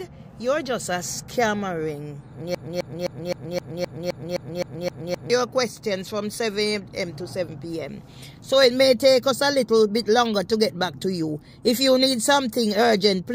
you're just a scammering, yeah? your questions from 7 a.m. to 7 p.m. So it may take us a little bit longer to get back to you. If you need something urgent,